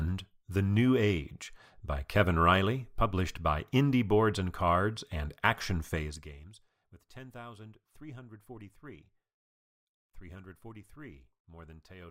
End, The New Age by Kevin Riley, published by Indie Boards and Cards and Action Phase Games, with 10,343. 343 more than